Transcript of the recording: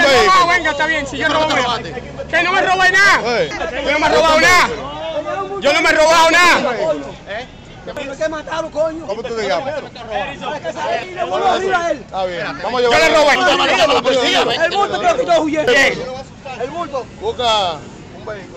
he robado, venga, está bien, si yo he robado. Eh. ¡Que no me robé nada! ¿Eh? Yo no me he robado nada. Yo no me he robado nada. ¿Eh? ¿Qué coño. ¿Cómo tú te llamas? a él. Está bien. Vamos a ¿Qué le robé. El bulto creo que está huyendo. Revísale el bulto. El Busca un vehículo.